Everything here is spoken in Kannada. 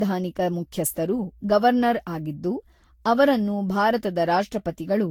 ಸಾಂವಿಧಾನಿಕ ಮುಖ್ಯಸ್ಥರು ಗವರ್ನರ್ ಆಗಿದ್ದು, ಅವರನ್ನು ಭಾರತದ ರಾಷ್ಟ್ರಪತಿಗಳು